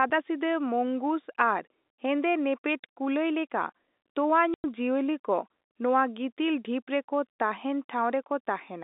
ᱥᱟᱫᱟᱥᱤᱫᱟᱹ ᱢᱚᱝᱜᱩᱥ ᱟᱨ ᱦᱮᱸᱫᱮ ᱱᱮᱯᱮᱰ ᱠᱩᱞᱟᱹᱭ ᱞᱮᱠᱟ ᱛᱳᱣᱟ ᱡᱤᱭᱟᱹᱞᱤ ᱠᱚ ᱱᱚᱣᱟ ᱜᱤᱛᱤᱞ ᱰᱷᱤᱯ ᱨᱮᱠᱚ ᱛᱟᱦᱮᱸᱱ ᱴᱷᱟᱸᱣᱨᱮ ᱠᱚ ᱛᱟᱦᱮᱸᱱᱟ